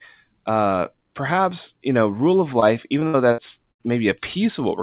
uh, perhaps, you know, rule of life, even though that's maybe a piece of what we're